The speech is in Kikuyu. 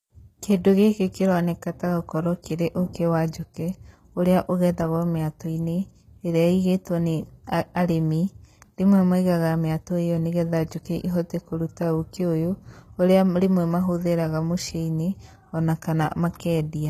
Kĩndũ gĩkĩ kĩroneka ta gũkorwo kĩrĩ ũkĩ wa njũkĩ, ũrĩa ũgethagwo mĩatũ-inĩ, ĩrĩa ĩigitwo nĩ arĩmĩ, rĩmwe maigaga mĩatũ ĩyo nĩgetha njũkĩ ihote kũruta ũkĩ ũyũ ũrĩa rĩmwe mahũthagĩra mũciĩ-inĩ ona kana makendia.